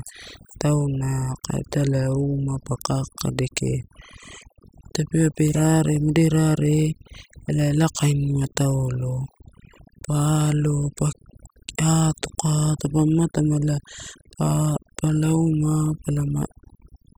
taunai aka italai rumai pa kakadeke. Tapeuwa pe rare, moderate, ela, ela kainiua taulo, pa alo pa atoka, taupa mamatama ela pa lauma, pa